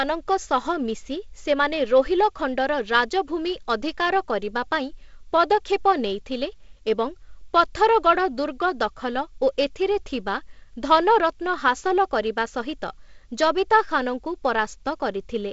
ସହ ମିଶି ସେମାନେ ରୋହିଲଖଣ୍ଡର ରାଜ-ଭୂମି ଅଧିକାର କରିବା ପାଇଁ ପଦକ୍ଷେପ ନେଇଥିଲେ ଏବଂ ପଥରଗଡ଼଼ ଦୁର୍ଗ ଦଖଲ ଓ ଏଥିରେ ଥିବା ଧନରତ୍ନ ହାସଲ କରିବା ସହିତ ଜବିତା ଖାନଙ୍କୁ ପରାସ୍ତ କରିଥିଲେ